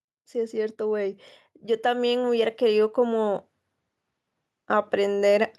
sí es cierto, güey. Yo también hubiera querido como Aprender